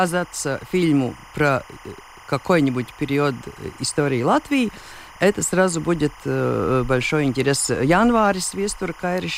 показаться фильму про э, какой-нибудь период э, истории Латвии, это сразу будет э, большой интерес. Январис, Вестура, Кайриша